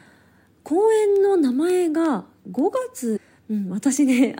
公演の名前が5月うん、私ね